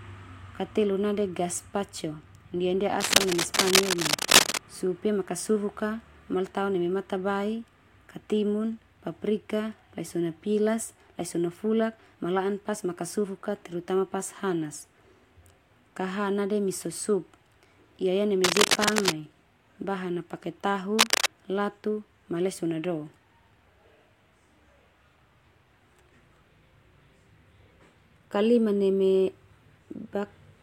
Ka telu nade Gaz pacho Ndia ndia asal neme spanyol mai, sup ia makasufuk a ma al tao neme matabai, katimun, paprika, laisona pilas, laisona fulak ma la'an pas makasufuk aw terutama pas hanas. Ka ha nade Miso sup, ia ia neme Jepang mai, bahan na pake tahu, latu, ma laisona do. Ka lima neme